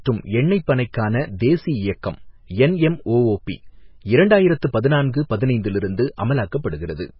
மற்றும் எண்ணைப் பனைக்கான தேசிய இயக்கம் என்எம்ஒஒபி இரண்டாயிரத்து பதினான்கு பதினைந்திலிருந்து அமலாக்கப்படுகிறது.